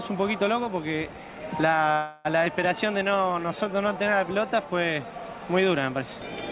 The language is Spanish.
un poquito locos porque la, desesperación de no, nosotros no tener la pelota fue muy dura, me parece.